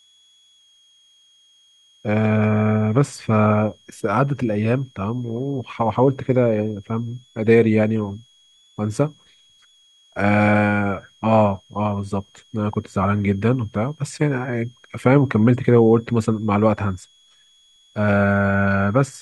آه بس فعدت الأيام تمام وح- وحاولت كده يعني فاهم أداري يعني و- وأنسى آه آه آه بالظبط أنا كنت زعلان جدا وبتاع بس يعني آه، يعني فاهم كملت كده وقلت مثلا مع الوقت هنسى آه بس